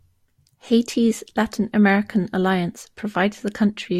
Haiti's Latin American alliance provides the country